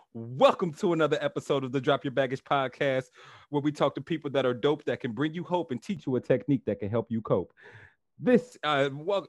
welcome to another episode of the Drop Your Baggage podcast, where we talk to people that are dope, that can bring you hope, and teach you a technique that can help you cope. This, uh, well,